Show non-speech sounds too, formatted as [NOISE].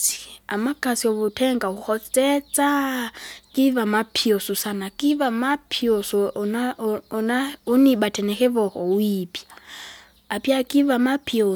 [NOISE] amakasi uvutenga wukotsesa, [NOISE] jiva amapyusu sana kiva amapyusu, [NOISE] una- u- una unibati nikivoko wipya, [NOISE] apya kiva mapyusu